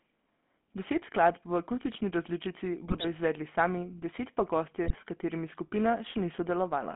Deset skladb v akustični različici bodo izvedli sami, deset pa gostje, s katerimi skupina še ni sodelovala.